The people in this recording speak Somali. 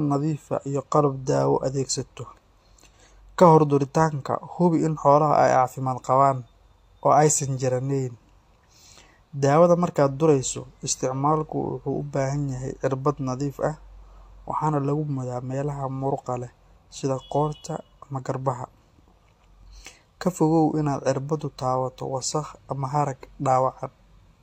nadiif ah iyo qalab daawo adeegsato. Ka hor duritaanka, hubi in xoolaha ay caafimaad qabaan, oo aysan jirraneyn. Daawada markaad durayso, isticmaalkiisu wuxuu u baahan yahay cirbad nadiif ah, waxaana lagu mudaa meelaha muruqa leh sida qoorta ama garbaha. Ka fogow inaad cirbaddu taabato wasakh ama harag dhaawacan.